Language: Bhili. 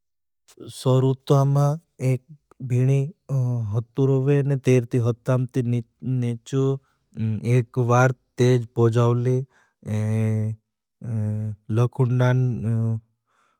सवरूत्तवा मा एक भिनी हत्तु रोवे ने तेर ती हत्ताम ती निचु एक वार तेज पोजाओली लोखुण्डान